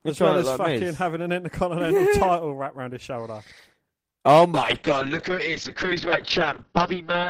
as well as like fucking Miz. having an intercontinental title wrapped around his shoulder? Oh my god, look who it is, the cruiserweight champ, Buddy